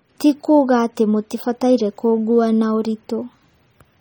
Ti kuuga atĩ mũtibataire kũnguua na ũritũ.